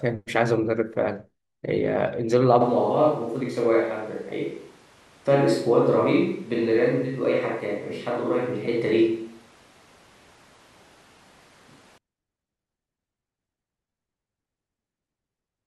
هي مش عايزة مدرب فعلا هي انزلوا العبوا مع بعض المفروض يكسبوا أي حد من الحقيقة فرق سكواد رهيب بين ريال مدريد وأي حد تاني مفيش حد قريب من الحتة دي